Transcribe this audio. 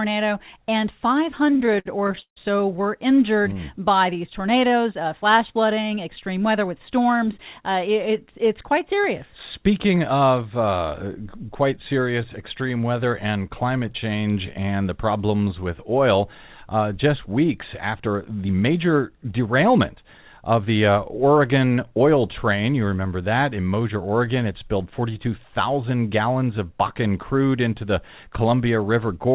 tornado and 500 or so were injured mm. by these tornadoes, uh, flash flooding, extreme weather with storms. Uh, it, it's it's quite serious. Speaking of uh, quite serious extreme weather and climate change and the problems with oil, uh, just weeks after the major derailment of the uh, Oregon oil train. You remember that in Mosier, Oregon. It spilled 42,000 gallons of Bakken crude into the Columbia River